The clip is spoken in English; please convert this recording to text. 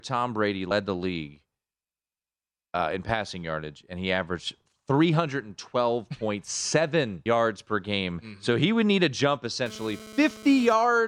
Tom Brady led the league uh, in passing yardage, and he averaged 312.7 yards per game. Mm-hmm. So he would need a jump essentially 50 yards